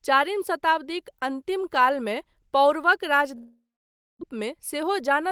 चारिम शताब्दीक अन्तिम कालमे पौरवक राजधानीक रूपमे सेहो जानल